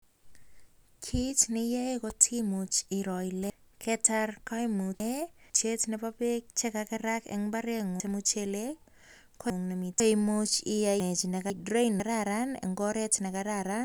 Kit ne iyoe kot imuch iroo ile kitar koimutyet nebo beek che kagerak en mbareng'ung nemiten muchelek, koimuch iyae drainage ne kararan en ngoret ne kararan